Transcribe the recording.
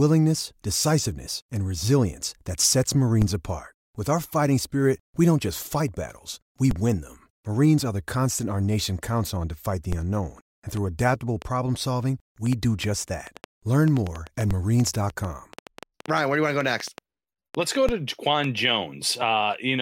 willingness, decisiveness, and resilience that sets Marines apart. With our fighting spirit, we don't just fight battles, we win them. Marines are the constant our nation counts on to fight the unknown. And through adaptable problem solving, we do just that. Learn more at marines.com. Ryan, where do you want to go next? Let's go to Quan Jones. Uh, you